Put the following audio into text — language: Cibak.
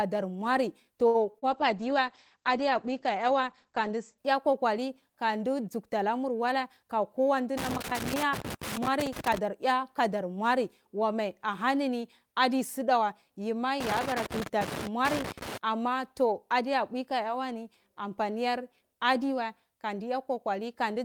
kadar moari toh koba dowa ade uwa ka awa kanisi a kokori kani tzukta namur walaka kowa donam ka niya mori kadar a kadar moari wamao ahani inini ade sitawa yima yabara ko zakto moro amma toh adeta uwe ka ayawani anyanir adiwa kanto a kokori